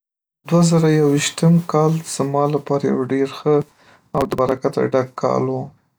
دوه زره یوویشتم کال زما لپاره یو ډیر ښه او د برکته ډک کال و.